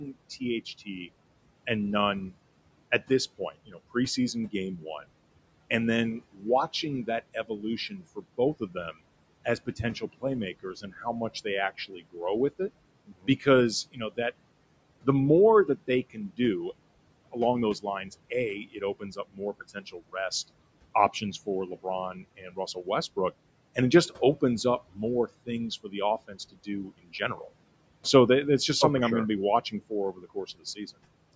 THT and Nunn at this point, you know, preseason game one and then watching that evolution for both of them as potential playmakers and how much they actually grow with it mm-hmm. because you know that the more that they can do along those lines a it opens up more potential rest options for LeBron and Russell Westbrook and it just opens up more things for the offense to do in general so that's just oh, something oh, I'm sure. going to be watching for over the course of the season